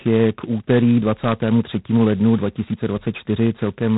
je k úterý 23. lednu 2024 celkem